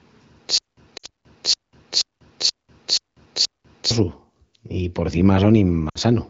saborosus i porcima sonin más sanus.